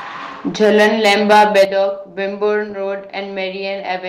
Jalan Lembah Bedok Wimborne Road and Merryn